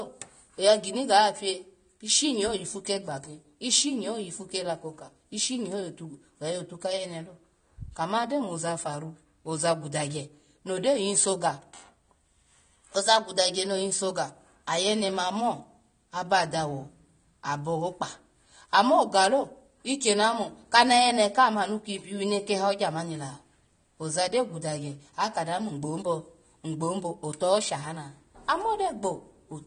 oya gini ga pio ishinye ovifu kegba kin, shinye yifu kela koka, ishiye oyo tu oyayo tu kayenelo, kama gyo mo za paru oza guda gya, no do yiso ga, oza guda gya no yiso ga, ayene ma mo, aba dawo abo okpa. amo galo ikyeni ama kana yene kama anu pini wine kehe ogya mani la oza gyo gudagya akadanu mugbo imbo, ny gbo imbo otuhoshana, ama gyo gbo otu